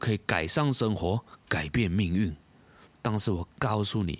可以改善生活，改变命运。但是我告诉你，